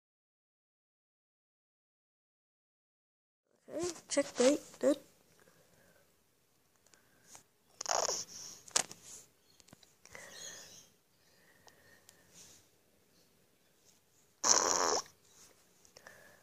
clickbait, dude.